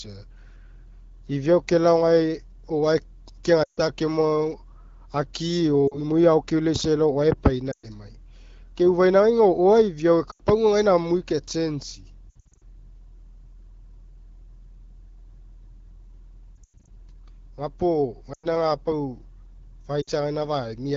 Ifiao kelao gae o'oae kegaisa keoma aga aki'i o imoi agao keulaisa elao o'oae epaina emai. Ke ufainagai aga o'oae ifia eka. Pau aga gaina amui ke'change'i. gapuo gaina aga pau faisa gaina faemia